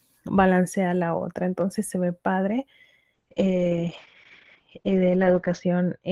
balancea la otra, entonces se ve padre. Eh, eh, de la educación